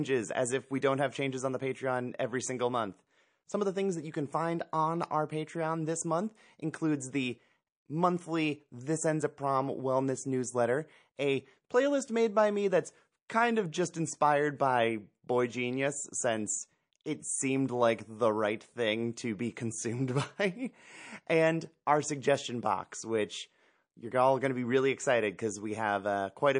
as if we don't have changes on the Patreon every single month. Some of the things that you can find on our Patreon this month includes the monthly This Ends at Prom wellness newsletter, a playlist made by me that's kind of just inspired by boygenius since it seemed like the right thing to be consumed by, and our suggestion box, which you're all going to be really excited because we have uh, quite a